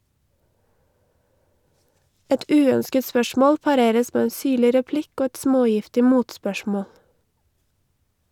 Et uønsket spørsmål pareres med en syrlig replikk og et smågiftig motspørsmål.